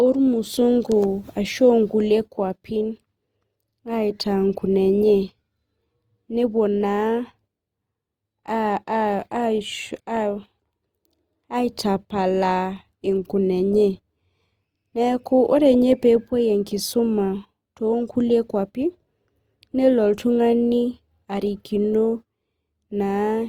ormusungu ashu oonkulie kuapi aitaa nkunenye nepuo naa aitapalaa nkunenye neeku ore ninye pee epuoi enkisuma toonkulie kuapi nelo oltung'ani arikino naa